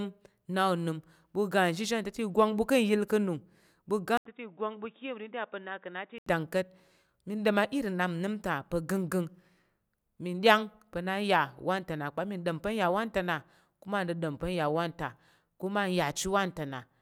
na onəm ɓu ga nzhi zhi wanto te igwan ɓu ka̱ yəl ka̱ nung ɓu ga wanto te igwan ɓu ka̱ iya̱m nri nda ya pa̱ na ka na na te idang ka̱t nda ma iri nnap nəm ta pa gənggəng mi ɗyang pa̱ na nya wantana pa̱ mi n ɗom pa̱ nya wan tana kuma ndedem pa̱ nyawan ta kuma nyacit wanta na